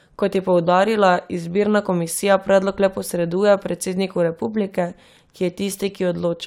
Kot je poudarila, izbirna komisija predlog le posreduje predsedniku republike, ki je tisti, ki odloča.